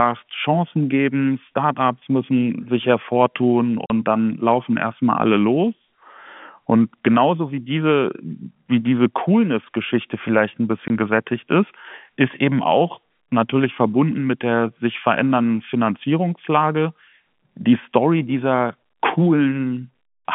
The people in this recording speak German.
gesagt, Chancen geben, Startups müssen sich hervortun und dann laufen erstmal alle los. Und genauso wie diese, wie diese Coolness-Geschichte vielleicht ein bisschen gesättigt ist, ist eben auch natürlich verbunden mit der sich verändernden Finanzierungslage die Story dieser coolen